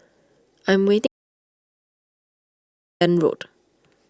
I am waiting Minden Road